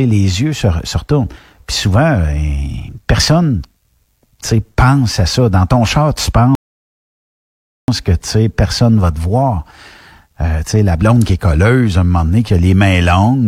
les yeux se, retournent. Puis souvent, ben, tu personne pense à ça. Dans ton char, tu penses que tu sais, personne va te voir. Euh, la blonde qui est colleuse, à un moment donné, qui a les mains longues,